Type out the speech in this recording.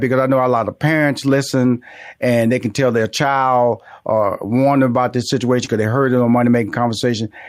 because I know a lot of parents listen and they can tell their child or uh, warn them about this situation because they heard it on Money Making Conversation.